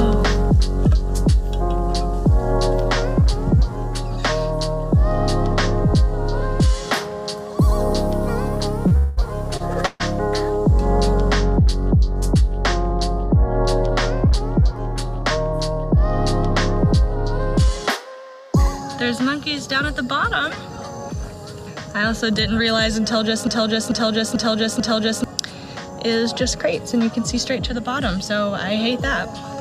there's monkeys down at the bottom. I also didn't realize until just is just crates and you can see straight to the bottom, so I hate that.